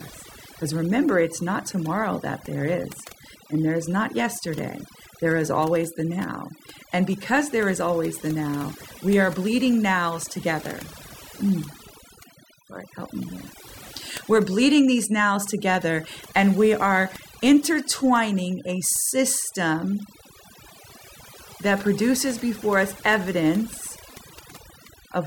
us. Because remember, it's not tomorrow that there is, and there is not yesterday. There is always the now. And because there is always the now, we are bleeding nows together. Mm. Lord, help me here. We're bleeding these nows together, and we are intertwining a system that produces before us evidence of